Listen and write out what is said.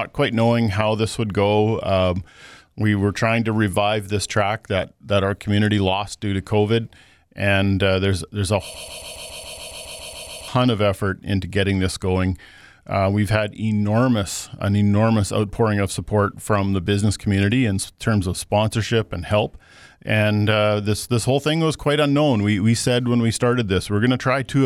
quite knowing how this would go. Um, we were trying to revive this track that that our community lost due to COVID and uh, there's there's a whole ton of effort into getting this going. Uh, we've had enormous an enormous outpouring of support from the business community in terms of sponsorship and help. And uh, this this whole thing was quite unknown. We we said when we started this, we're going to try two